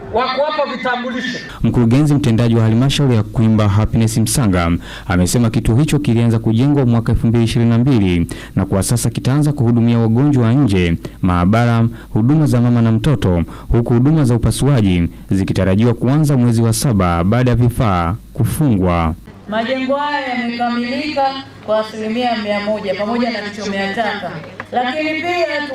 wa kuwapa vitambulisho. Mkurugenzi mtendaji wa halmashauri ya Kwimba Happiness Msanga amesema kituo hicho kilianza kujengwa mwaka 2022 na kwa sasa kitaanza kuhudumia wagonjwa wa nje, maabara, huduma za mama na mtoto, huku huduma za upasuaji zikitarajiwa kuanza mwezi wa saba baada ya vifaa kufungwa. Majengo haya yamekamilika kwa asilimia mia moja pamoja na kichomea taka, lakini pia